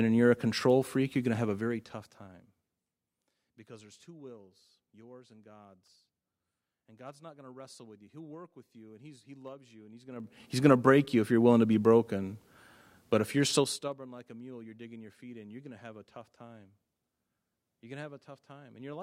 and you're a control freak, you're going to have a very tough time because there's two wills yours and God's. And God's not going to wrestle with you. He'll work with you, and he's, He loves you, and He's going he's to break you if you're willing to be broken. But if you're so stubborn like a mule, you're digging your feet in, you're going to have a tough time. You're going to have a tough time, and your